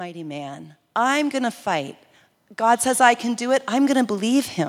mighty man. I'm gonna fight. God says I can do it. I'm gonna believe